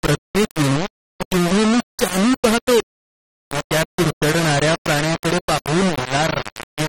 प्रत्येक वेळी जेव्हा मी चानी पाहतो, तेव्हा त्या कुडतरणाऱ्या प्राण्याकडे पाहून मला राग